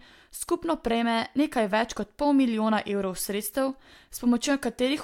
skupno prejme nekaj več kot pol milijona evrov sredstev, s pomočjo katerih